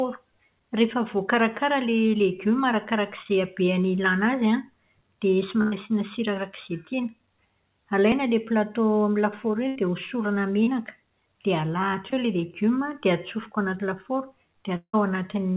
Rehefa voakarakara ilay legioma arak'izay habeny ilana azy an, dia somary asiana sira araka izay tiana. Alaina ilay plateau amin'ny lafaoro iny dia hosorana menaka. Dia alahatra eo ilay legioma dia atsofoka anaty lafaoro dia atao anatin'ny